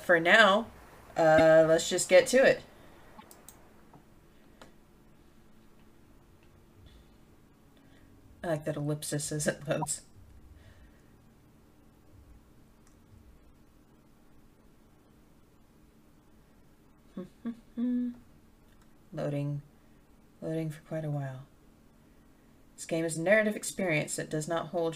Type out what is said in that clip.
for now, uh, let's just get to it. I like that ellipsis as it loads. Mm. Loading. Loading for quite a while. This game is a narrative experience that does not hold